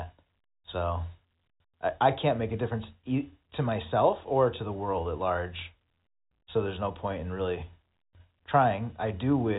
So I, I can't make a difference e- to myself or to the world at large. So there's no point in really trying. I do